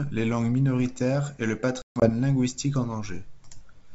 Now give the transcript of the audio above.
les langues minoritaires et le patrimoine linguistique en danger.